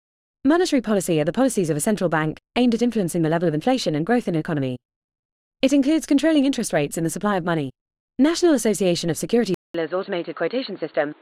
Monetary policy are the policies of a central bank, aimed at influencing the level of inflation and growth in an economy. It includes controlling interest rates and the supply of money. National Association of Securities Dealers Automated Quotation System,